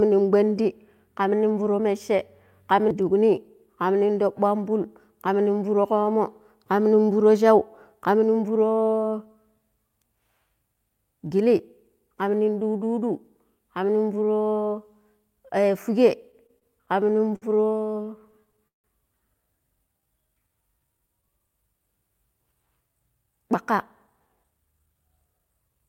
kamnin ƙwandi, kamnin furo metche, kamnin dugni, kamnin thoɓo ambool, kamnin furo komo, kamnin furo shaw, kamnin furo gilli, kamnin ɗududu, kamnin furo fugai, kamnin furo ɓkaka.